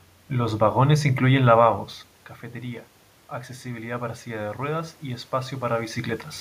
Los vagones incluyen lavabos, cafetería, accesibilidad para silla de ruedas y espacio para bicicletas.